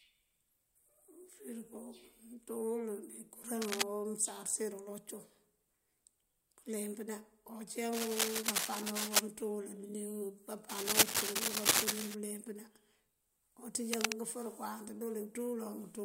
Ufërigo mëëntúwël dí kuraŋ o sarësir ocum, këleempëná. O cíyank kápano amëënţuwël di kápano ocum këëruka purir këleempëna. Oţíjank këëfër këëwanţ dël, ţu uloŋ këënţu